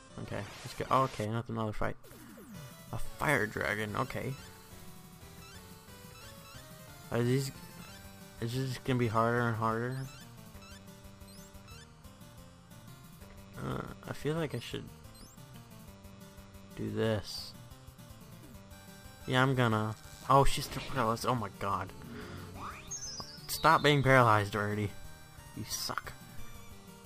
Okay, let's go. okay, another, another fight. A fire dragon, okay. Are these... Is this gonna be harder and harder? Uh, I feel like I should do this. Yeah, I'm gonna... Oh, she's still paralyzed. Oh my god. Stop being paralyzed already. You suck.